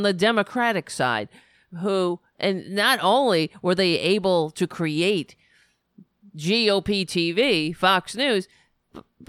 the democratic side, who and not only were they able to create GOP TV, Fox News, but